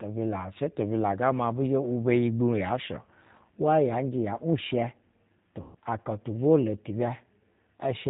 un, shɛ tibila ga ma bishɛ ubo yi gbuy yashɛ-o uwa yanjɛ yɛ, wushɛ tua, aka tu volo ti zhɛ ya